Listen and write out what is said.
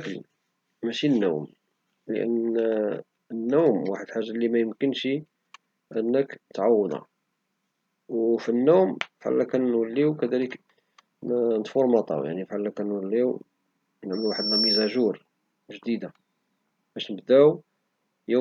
ماش النوم لأن النوم هي واحد الحاجة لي ميمكنشي أنك تعوضها وفي النوم فحال كنتفورماطاو كنوليو نعملو واحد لميزاجور جديدة باش نبداو يوم